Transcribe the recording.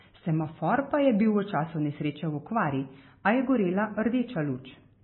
Semafor pa je bil v času nesreče v okvari, a je gorela rdeča luč.